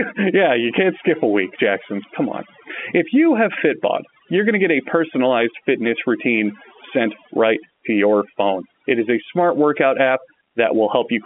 yeah, you can't skip a week, Jackson. Come on. If you have Fitbod, you're going to get a personalized fitness routine sent right to your phone. It is a smart workout app that will help you